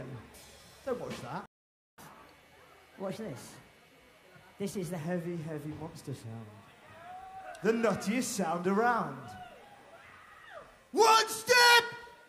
Don't watch that. Watch this. This is the heavy, heavy monster sound. The nuttiest sound around. One step!